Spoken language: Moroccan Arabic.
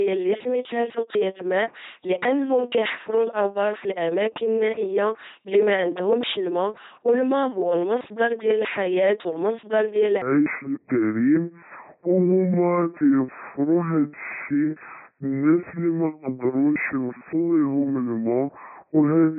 لي سميتها سوقية ماء لأنهم كيحفرو أبار فالأماكن النائية لي معندهومش الماء أو الماء هو المصدر ديال الحياة أو المصدر ديال العيش الكريم أوهوما تيوفرو هادشي للناس لي ميقدروش يوصل ليهم الماء أو هذه